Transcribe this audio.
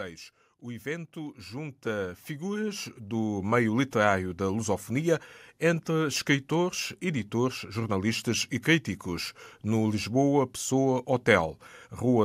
16, o evento junta figuras do meio literário da lusofonia entre escritores, editores, jornalistas e críticos, no Lisboa Pessoa Hotel, Rua